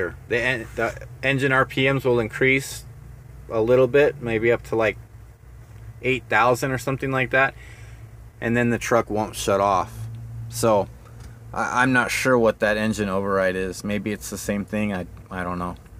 The, en the engine RPMs will increase a little bit, maybe up to like 8,000 or something like that. And then the truck won't shut off. So I, am not sure what that engine override is. Maybe it's the same thing. I, I don't know.